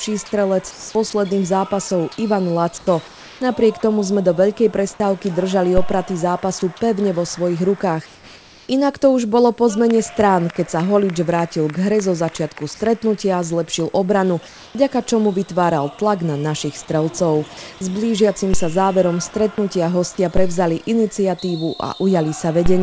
strelec s posledným zápasov Ivan Lacko. Napriek tomu sme do veľkej prestávky držali opraty zápasu pevne vo svojich rukách. Inak to už bolo po zmene strán, keď sa Holič vrátil k hre zo začiatku stretnutia a zlepšil obranu, vďaka čomu vytváral tlak na našich strelcov. S blížiacim sa záverom stretnutia hostia prevzali iniciatívu a ujali sa vedenia.